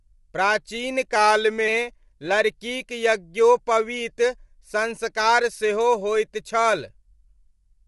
प्राचीनकालमे लड़कीक यज्ञोपवीत संस्कार सेहो होइत छल।